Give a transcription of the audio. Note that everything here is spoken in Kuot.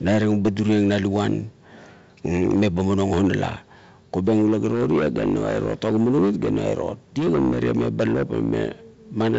nairang ba durieng na luguan meba munang onala. Kobeng ula kiro ga nuirot, ogimanung it ga nuirot, tie la mame temeba lop la ba name manala